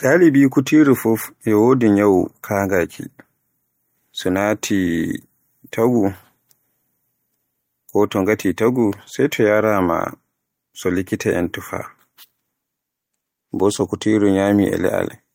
So mi fodowo wakkati yeso ba satire goo, satare goo tan lutti ko yannda mi windaata ta jarrabaaki. Mi ekkito ko haani mi ekkito satire nden ngam min mi jangowo. Mi windaay jarrrabaki, so kiyi ɗereji jarrabaaki kin sai mi